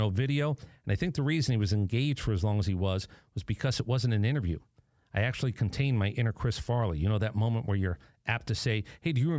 no video, and I think the reason he was engaged for as long as he was was because it wasn't an interview. I actually contained my inner Chris Farley. You know that moment where you're apt to say, hey, do you